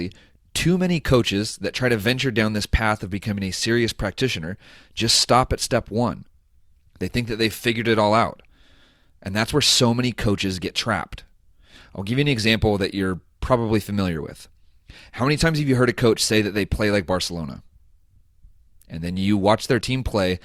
too many coaches that try to venture down this path of becoming a serious practitioner just stop at step one. They think that they've figured it all out. And that's where so many coaches get trapped. I'll give you an example that you're probably familiar with. How many times have you heard a coach say that they play like Barcelona? And then you watch their team play,